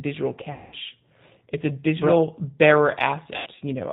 digital cash it's a digital bearer asset. You know,